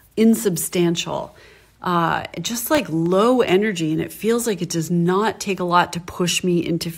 insubstantial, uh, just like low energy. And it feels like it does not take a lot to push me into